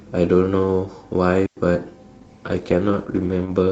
I don't know why but I cannot remember